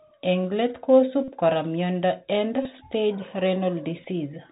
Eng' let kosub kora miondop End stage renal disease